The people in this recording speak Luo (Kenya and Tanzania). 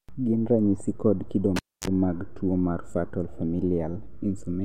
gin ranyisi kod kido mag tuwo mar Fatal familial insomnia?